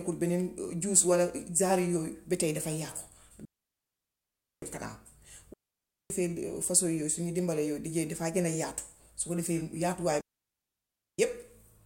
beneen juice walla genre i yooyu be tay dafay yàqu. jëm kanam. defee façon yooyu, suñ dimbalee yooyu liggéey bi dafaa gën a yaatu. Su ko defee yaatuwaay yépp,